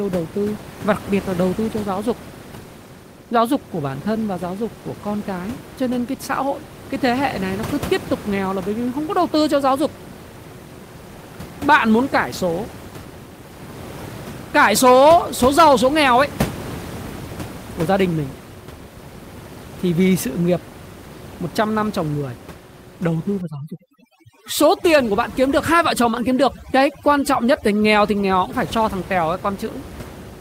đầu tư và đặc biệt là đầu tư cho giáo dục. Giáo dục của bản thân và giáo dục của con cái. Cho nên cái xã hội, cái thế hệ này nó cứ tiếp tục nghèo là bởi vì không có đầu tư cho giáo dục. Bạn muốn cải số. Cải số, số giàu, số nghèo ấy của gia đình mình thì vì sự nghiệp 100 năm chồng người đầu tư vào giáo dục số tiền của bạn kiếm được hai vợ chồng bạn kiếm được cái quan trọng nhất thì nghèo thì nghèo cũng phải cho thằng tèo cái con chữ